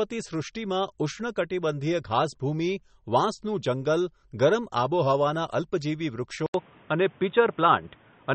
સૃષ્ટિમાં ઉષ્ણકટિબંધીય ઘાસભૂમિ, વાંસનું જંગલ, ગરમ આબોહવાના અલ્પજીવી વૃક્ષો અને પિચર પ્લાન્ટ